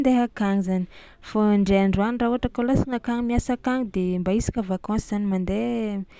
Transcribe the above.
handeha akagny zany fô indray andro any raha ôhatra ka lôsonakà miasa akagny de mba isaka vakansy zany mandeha